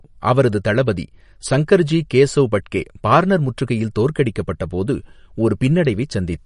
அவரது தளபதி சங்கர் ஜி கேசவ் பட்கே பார்னர் முற்றுகையில் தோற்கடிக்கப்பட்டபோது ஒரு பின்னடைவை சந்தித்தார்.